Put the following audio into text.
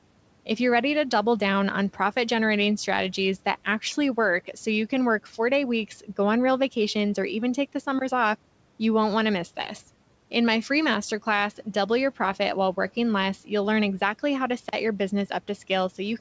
If you're ready to double down on profit generating strategies that actually work so you can work four day weeks, go on real vacations, or even take the summers off, you won't want to miss this. In my free masterclass, Double Your Profit While Working Less, you'll learn exactly how to set your business up to scale so you